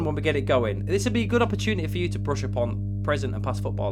when we get it going. This would be a good opportunity for you to brush up on present and past footballers